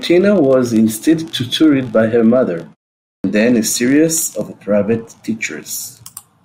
was instead tutored by her mother, and then a series of private teachers.